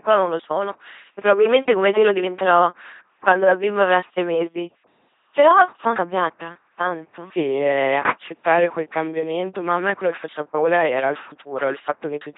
ancora non lo sono e probabilmente come te lo diventerò quando la bimba avrà sei mesi. Però sono cambiata tanto. Sì, eh, accettare quel cambiamento, ma a me quello che faceva paura era il futuro, il fatto che tutti